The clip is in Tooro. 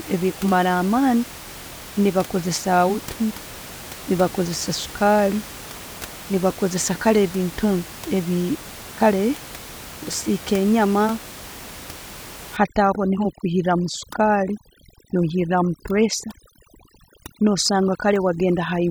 ebikumara amani nebakozesa auti, nebakozesa sukali, nebakozesa kale ebintu, kale, osika enyama hati aho nuho kwihiramu sukali, nohiramu plessure, nosanga kale wagenda